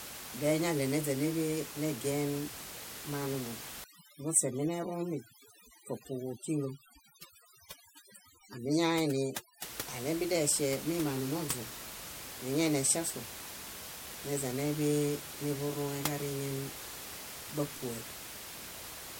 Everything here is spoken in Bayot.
dóeñaɭeneźaneḃe negien maanumo. Muśemenerũmi, kápuġokilo. Amiñainiaɭemideŝe mimaanumoźũ, meñainieŝasu néźaneḃe niḃurũẽġariŋen bápue.